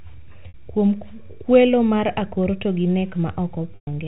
Kuom kwelo mar akor to gi nek ma ok opangi